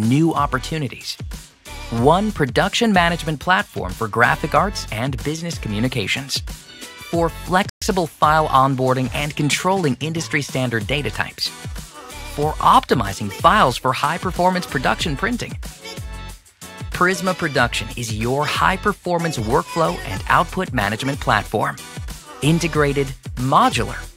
new opportunities. One production management platform for graphic arts and business communications for flexible file onboarding and controlling industry standard data types, for optimizing files for high performance production printing. Prisma Production is your high performance workflow and output management platform. Integrated, modular,